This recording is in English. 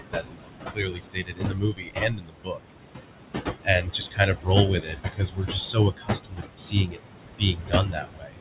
that is clearly stated in the movie and in the book and just kind of roll with it because we're just so accustomed to seeing it being done that way